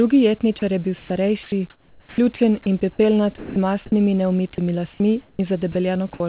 Drugi jetničar je bil starejši, sključen in pepelnat z mastnimi neumitimi lasmi in zadebeljeno